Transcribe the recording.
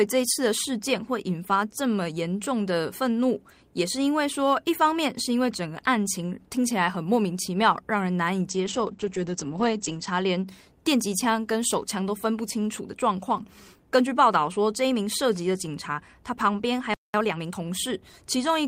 以这一次的事件会引发这么严重的愤怒，也是因为说，一方面是因为整个案情听起来很莫名其妙，让人难以接受，就觉得怎么会警察连电击枪跟手枪都分不清楚的状况？根据报道说，这一名涉及的警察，他旁边还有两名同事，其中一